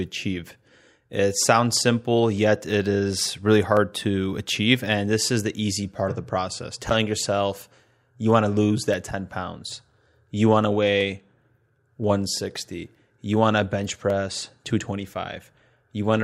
achieve. It sounds simple, yet it is really hard to achieve. And this is the easy part of the process telling yourself you want to lose that 10 pounds, you want to weigh 160 you want to bench press 225. You want to